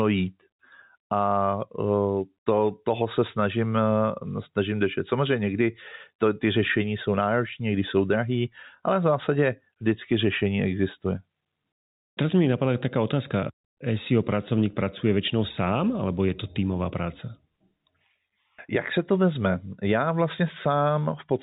jít a e, to, toho se snažím, e, snažím držet. Samozřejmě někdy to, ty řešení jsou nároční, někdy jsou drahý, ale v zásadě vždycky řešení existuje. Teraz mi napadá taká otázka. SEO pracovník pracuje většinou sám, alebo je to týmová práce? Jak se to vezme? Já vlastně sám v